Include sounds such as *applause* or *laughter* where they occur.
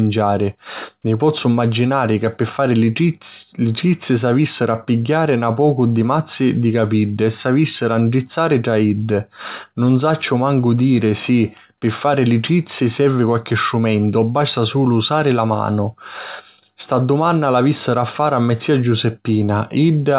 cuminciari. Mi pozzu mmaginari ca pi fari li *hesitation* trizzi s'avìssiru a pigghiari na pocu di mazzi di capiddi e s'avìssiru a ntrizzari tra iddi. Nun vi sacciu mancu diri si, pi fari li trizzi, servi qualchi strumentu o basta sulu usari la manu. Sta dumanna l'avìssivu a fari a me zia Giuseppina; idda